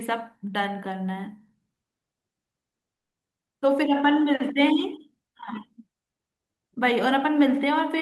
सब डन करना है तो फिर अपन मिलते हैं भाई और अपन मिलते हैं और